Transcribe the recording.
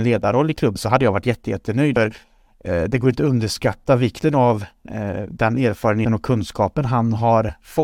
ledarroll i klubben så hade jag varit jättejättenöjd för eh, det går inte att underskatta vikten av eh, den erfarenheten och kunskapen han har